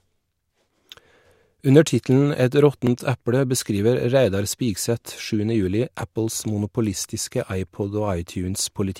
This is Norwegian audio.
Under tittelen "Et råttent eple" beskriver Reidar Spigseth 7. juli Apples monopolistiske iPod- og iTunes-politikk.